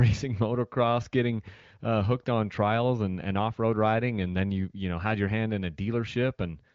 racing motocross, getting uh, hooked on trials and, and off road riding, and then you you know had your hand in a dealership, and